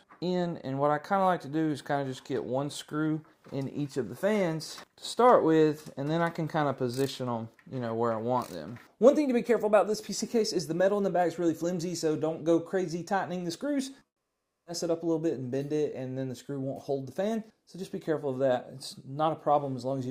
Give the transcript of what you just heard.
in and what I kind of like to do is kind of just get one screw in each of the fans to start with and then I can kind of position them you know where I want them. One thing to be careful about this PC case is the metal in the back is really flimsy so don't go crazy tightening the screws mess it up a little bit and bend it and then the screw won't hold the fan. So just be careful of that. It's not a problem as long as you